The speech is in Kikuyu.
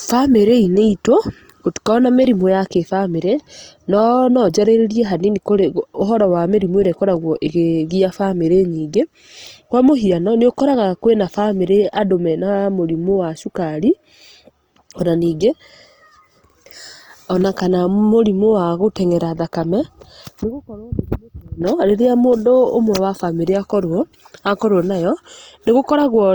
Bamĩrĩ-inĩ iitũ, gũtikoragwo na mĩrimũ ya kĩbamĩrĩ, no no njarĩrĩrie hanini kũrĩ ũhoro wa mĩrimũ ĩrĩa ĩkoragwo ĩgĩgia bamĩrĩ nyingĩ. Kwa mũhiano, nĩ ũkoraga kwĩna bamĩrĩ andũ mena mũrimũ wa cukari, ona ningĩ, ona kana mũrimũ wa gũteng'era thakame. Nĩ gũkorwo mĩrimũ ta ĩno, rĩrĩa mũndũ ũmwe wa bamĩrĩ akorwo, akorwo nayo, nĩ gũkoragwo